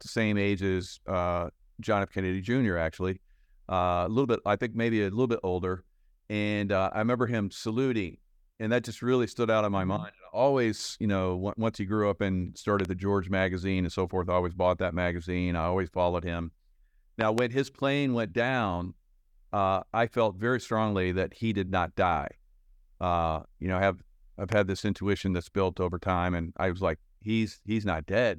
the same age as uh, John F. Kennedy Jr. Actually, uh, a little bit. I think maybe a little bit older. And uh, I remember him saluting, and that just really stood out in my mm-hmm. mind. And always, you know, w- once he grew up and started the George magazine and so forth, I always bought that magazine. I always followed him. Now, when his plane went down, uh, I felt very strongly that he did not die. Uh, you know, I have I've had this intuition that's built over time, and I was like, he's he's not dead.